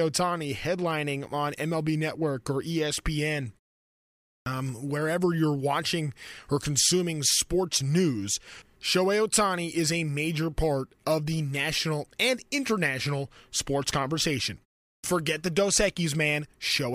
Ohtani headlining on MLB Network or ESPN um, wherever you're watching or consuming sports news, Shohei Ohtani is a major part of the national and international sports conversation. Forget the Dos Equis, man. Shohei